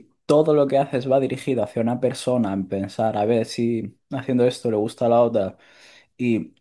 todo lo que haces va dirigido hacia una persona, en pensar, a ver si haciendo esto le gusta a la otra, y